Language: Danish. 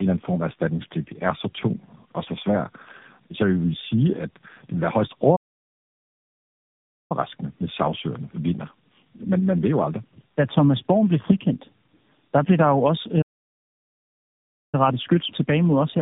eller anden form er erstatningspligtig, er så tung og så svær, så jeg vil sige, at det vil være højst overraskende, hvis sagsøgerne vinder. Men man ved jo aldrig. Da Thomas Born blev frikendt, der blev der jo også øh, rettet skyt tilbage mod os her